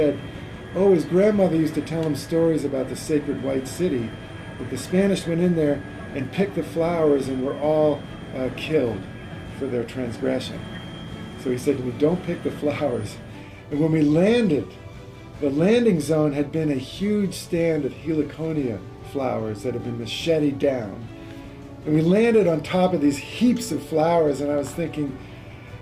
said, Oh, his grandmother used to tell him stories about the sacred white city, that the Spanish went in there and picked the flowers and were all uh, killed for their transgression. So he said to me, Don't pick the flowers. And when we landed, the landing zone had been a huge stand of heliconia flowers that have been macheted down. And we landed on top of these heaps of flowers, and I was thinking,